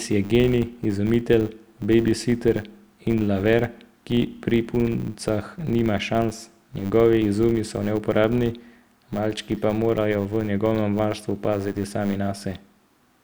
je genij, izumitelj, bejbisiter in laver, ki pri puncah nima šans, njegovi izumi so neuporabni, malčki pa morajo v njegovem varstvu paziti sami nase.